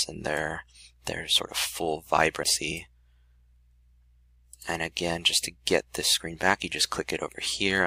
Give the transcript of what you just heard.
and their their sort of full vibrancy. And again, just to get this screen back, you just click it over here